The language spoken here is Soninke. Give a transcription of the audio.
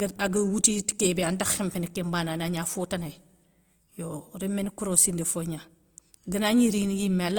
aga wouti ti kébé antakh khémpéné kén mbané ana gna fotanay yo réméni korossindi fogna. Gana gnirini yimé alay